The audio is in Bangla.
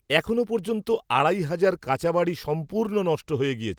এখনও পর্যন্ত, আড়াই, হাজার কাঁচাবাড়ি, সম্পূ্র্ণ, নষ্ট হয়ে গিয়েছে